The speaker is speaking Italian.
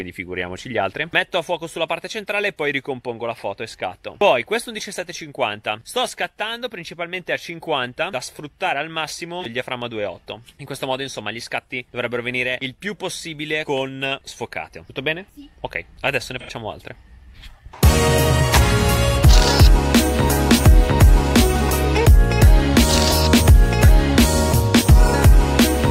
quindi figuriamoci gli altri. Metto a fuoco sulla parte centrale e poi ricompongo la foto e scatto. Poi questo è un 1750. Sto scattando principalmente a 50 da sfruttare al massimo il diaframma 2.8. In questo modo, insomma, gli scatti dovrebbero venire il più possibile con sfocate. Tutto bene? Sì. Ok, adesso ne facciamo altre.